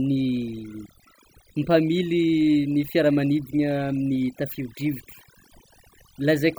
ny mpamilin'ny fiaramagnidiny amin'ny tafiodrivotra lazaiko